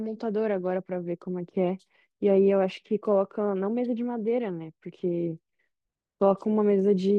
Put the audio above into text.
montadora agora pra ver como é que é. E aí eu acho que coloca, não mesa de madeira, né? Porque coloca uma mesa de